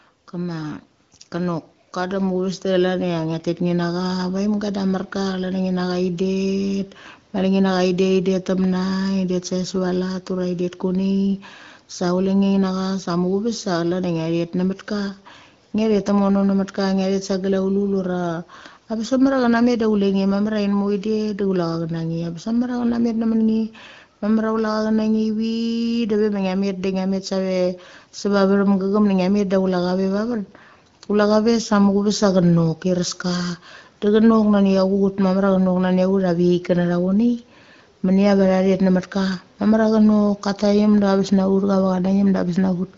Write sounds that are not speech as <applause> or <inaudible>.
kama chaknok. Ka da muchuves da chlan cha nge tet ngi cha. Vaemga da amarka chlan cha ngi cha idet save savaltak ura idet <unintelligible> nge ngima idet, idet temna idet save saltak ura idet koneai sai chule nge nicha sa muchves sa chlan chia ngia thet namait ka ngia thet temono namaka ngia thet sa glaulul ura, abes mamar cha namet du ngule nge mamar chia inmo idet ngule cha nge abes mamar chia chena met nge mamar chia ngule cha chana nge <unintelligible> da ve ma ngia met da ngia met, save sva vethem gacham da ngia met da ngule cha ve vavet. Chule ve sa muchves sa che nok, iraska da chenok nani chia ut mamar chenok na, i ut avi cheik kna tha chonea menia va tha thet namatka mamar che nok ka thaim da abes na ut da ave chana ngeim da abes ut